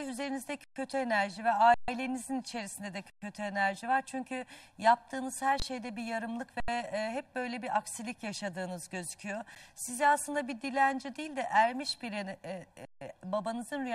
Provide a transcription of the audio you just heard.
üzerinizde kötü enerji ve ailenizin içerisinde de kötü enerji var. Çünkü yaptığınız her şeyde bir yarımlık ve e, hep böyle bir aksilik yaşadığınız gözüküyor. Sizi aslında bir dilenci değil de ermiş biri, e, e, babanızın